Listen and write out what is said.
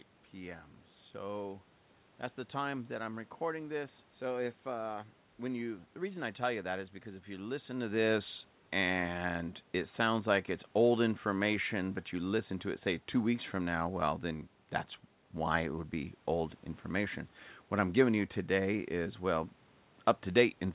p.m. So that's the time that I'm recording this. So if uh, when you the reason I tell you that is because if you listen to this and it sounds like it's old information, but you listen to it say 2 weeks from now, well then that's why it would be old information. What I'm giving you today is, well, up to date